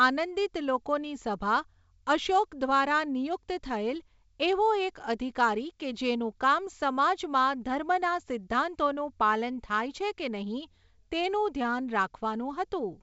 આનંદિત લોકોની સભા અશોક ધ્વારા નિયુક્ત થયેલ એવો એક અધિકારી કે જેનું કામ સમાજમાં ધર્મના સિદ્ધાંતોનું પાલન થાય છે કે નહી તેનું ધ્યાન રાખવાનું હતું.